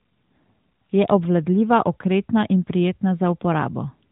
Je obvladljiva, okretna in prijetna za uporabo.